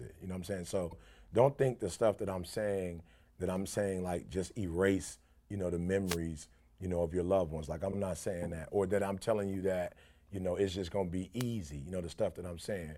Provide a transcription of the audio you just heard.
it. You know what I'm saying? So don't think the stuff that I'm saying, that I'm saying like just erase, you know, the memories, you know, of your loved ones. Like I'm not saying that. Or that I'm telling you that, you know, it's just going to be easy, you know, the stuff that I'm saying.